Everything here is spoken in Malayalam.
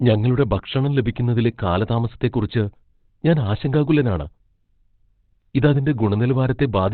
ഞങ്ങളുടെ ഭക്ഷണം ലഭിക്കുന്നതിലെ കാലതാമസത്തെക്കുറിച്ച് ഞാൻ ആശങ്കാകുലനാണ്. ഇത് അതിന്റെ ഗുണനിലവാരത്തെ